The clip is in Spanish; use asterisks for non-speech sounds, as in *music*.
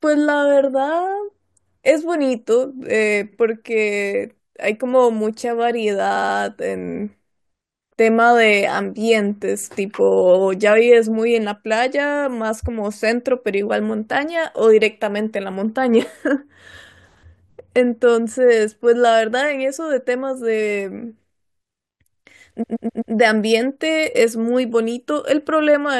Pues la verdad es bonito eh, porque hay como mucha variedad en Tema de ambientes, tipo, ¿ya vives muy en la playa, más como centro, pero igual montaña, o directamente en la montaña? *laughs* Entonces, pues la verdad, en eso de temas de, de ambiente es muy bonito. El problema